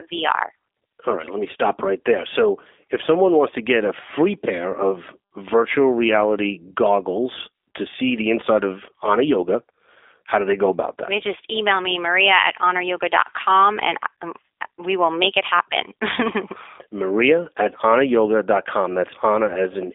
VR. All right, let me stop right there. So, if someone wants to get a free pair of virtual reality goggles to see the inside of Honor Yoga, how do they go about that? They just email me, Maria at honoryoga.com, and um, we will make it happen. Maria at honoryoga.com. That's Anna as in